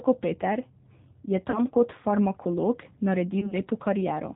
tako Peter, je tam kot farmakolog naredil lepo kariero.